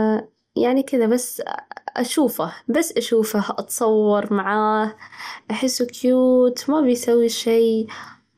يعني كذا بس أشوفه، بس أشوفه، أتصور معاه، أحسه كيوت، ما بيسوي شي،